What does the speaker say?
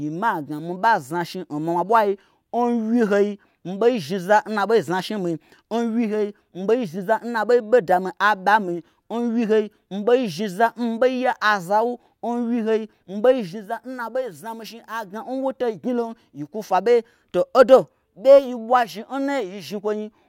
yi ma zna shni n ma ɓwai n wyi hoi mi ɓei zhniza n na ɓei zna shni n mi n wyi hoi mi ɓei zhniza n na ɓei ɓe dami aɓa n mi n wyi hoi mi ɓei zhniza n ɓei ye aza wu. n wyi hoi mi ɓei zhniza n na ɓei zna mishni agna n mi tei gnyilo yi kwu fwa ɓeye. to odo ɓeye n yi ɓwa zhi n naiye yi zhnikwonyi